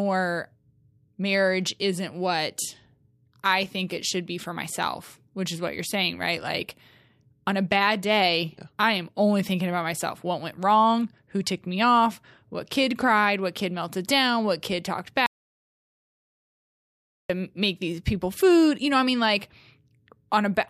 more marriage isn't what I think it should be for myself, which is what you're saying, right? Like on a bad day, yeah. I am only thinking about myself. What went wrong? Who ticked me off? What kid cried? What kid melted down? What kid talked to make these people food. You know, I mean, like on a